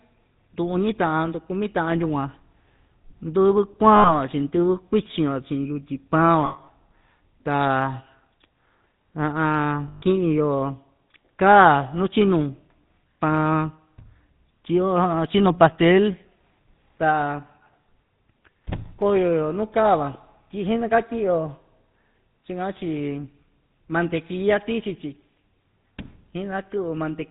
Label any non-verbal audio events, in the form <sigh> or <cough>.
ndu uñi taꞌan ndu kumi taꞌan yukuan ndɨvɨ kuan van chiꞌin ndɨvɨ kuichin van chiꞌin yutyi paan ta <hesitation> kiꞌi‑yo kaa nuu chinu paan tyiꞌyo <hesitation> chiñu pastel ta koyo‑yo nuu kaa van tyiꞌi hinaka tyiꞌi‑yo chakaꞌan‑chi mantequilla tichi‑chi hinaka kɨꞌvɨ